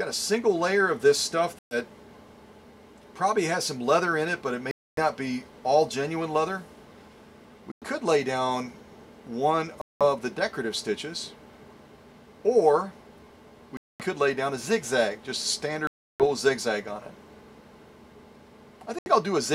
Got a single layer of this stuff that probably has some leather in it, but it may not be all genuine leather. We could lay down one of the decorative stitches, or we could lay down a zigzag, just standard old zigzag on it. I think I'll do a